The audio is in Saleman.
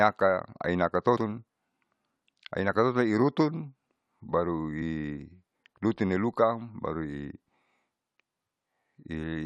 ainaka ainaka totun ainaka totun irutun baru i lutun nelukaam barui i